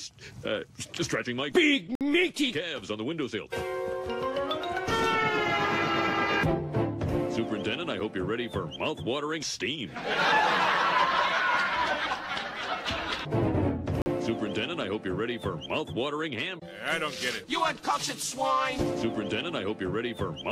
uh, stretching my big meaty calves on the windowsill. Superintendent, I hope you're ready for mouth-watering steam. Superintendent, I hope you're ready for mouth-watering ham. I don't get it. You uncultured swine! Superintendent, I hope you're ready for